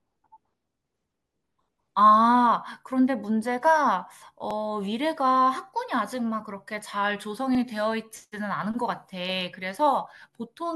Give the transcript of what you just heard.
아, 그런데 문제가, 어, 위례가 학군이 아직 막 그렇게 잘 조성이 되어 있지는 않은 것 같아. 그래서